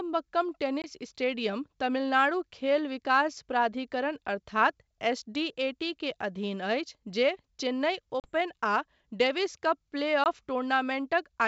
Nungambakkam tennis stadium Tamil Nadu खेल विकास प्राधिकरण अर्थात एसडीएटी के अधीन अछि जे चेन्नई ओपन आ डेविस कप प्ले ऑफ टूर्नामेंटक